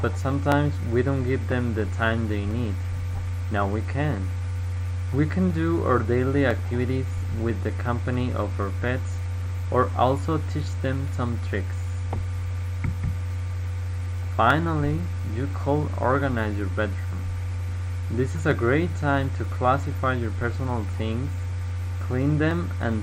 but sometimes we don't give them the time they need. Now we can. We can do our daily activities with the company of our pets or also teach them some tricks. Finally, you could organize your bedroom. This is a great time to classify your personal things, clean them and